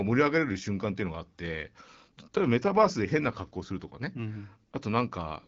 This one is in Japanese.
盛り上がれる瞬間っていうのがあって例えばメタバースで変な格好するとかね、うん、あとなんか